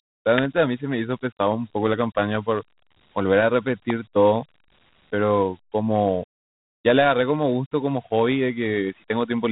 Realmente a mí se me hizo pesado un poco la campaña por volver a repetir todo, pero como Ya le agarré como gusto, como hobby de que si tengo tiempo